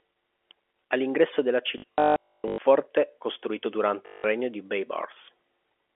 All'ingresso della città è un forte costruito durante regno di Baybars.